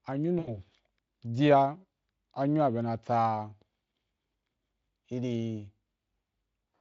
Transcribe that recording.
a nyunu dia, a nyu’a be na tsa iri